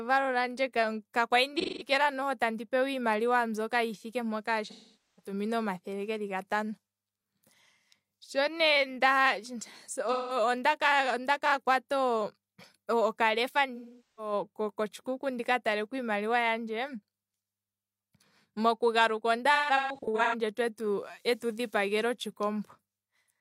evalo lyandje, ka kwali ndiinekela tandi pewa iimaliwa mbyoka yi thike mpoka tuminwa omathele geli gatano, sho ne nda, onda kakwata okalefa ndihe ko- kotshikuku ndika taleko iimaliwa yandje, moku galuka, ondaadha kuku gwaandjetu etu dhipagela otshikombo,